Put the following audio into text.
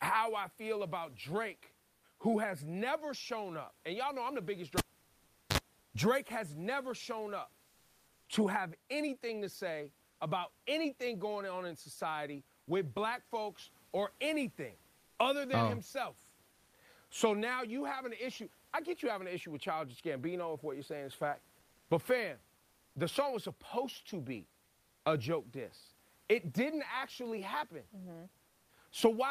how I feel about Drake, who has never shown up. And y'all know I'm the biggest Drake Drake has never shown up to have anything to say about anything going on in society with black folks or anything other than oh. himself. So now you have an issue. I get you having an issue with Childish Gambino if what you're saying is fact. But fam, the song was supposed to be a joke diss. It didn't actually happen. Mm-hmm. So why